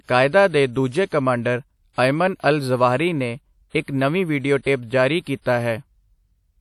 ਕਾਇਦਾ ਦੇ ਦੂਜੇ commander, Ayman al Zawahiri ਨੇ ਇੱਕ ਨਵੀਂ ਵੀਡੀਓਟੇਪ ਜਾਰੀ ਕੀਤਾ ਹੈ।